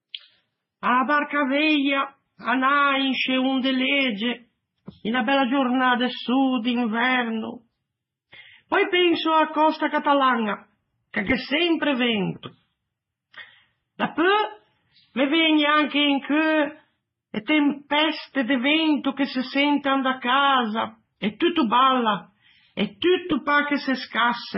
A-a barca à veia, anâ in scê onde legie, unna bella giornâ de sô d'inverno. Pöi penso a-a còsta catalaña, che gh'é sempre vento. Dapeu me vëgne anche in cheu e tempeste de vento che se sentan da casa e tutto balla e tutto pâ che o se scasse.